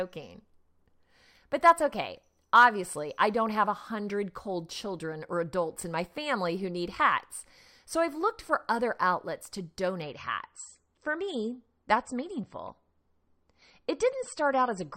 joking. But that's okay. Obviously, I don't have a hundred cold children or adults in my family who need hats. So I've looked for other outlets to donate hats. For me, that's meaningful. It didn't start out as a